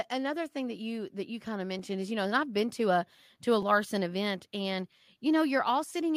another thing that you that you kind of mentioned is, you know, and I've been to a to a Larson event and you know, you're all sitting